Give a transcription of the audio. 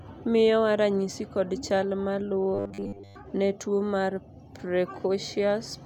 miyowa ranyisi kod chal maluwogi ne tuo mar precocious